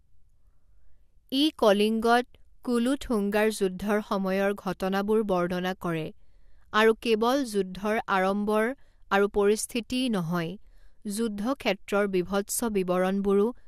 ই কলিঙ্গত কুলোথুঙ্গাৰ যুদ্ধৰ সময়ৰ ঘটনাবোৰ বৰ্ণনা কৰে আৰু কেৱল যুদ্ধৰ আড়ম্বৰ আৰু পৰিস্থিতিই নহয়, যুদ্ধক্ষেত্ৰৰ বীভৎস বিৱৰণবোৰো